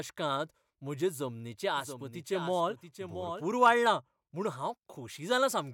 दशकांत म्हजे जमनीचे आस्पतीचें मोल भरपूर वाडलां म्हूण हांव खोशी जालां सामकें.